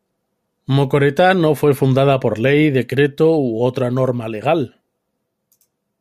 Mocoretá no fue fundada por Ley, decreto u otra norma legal.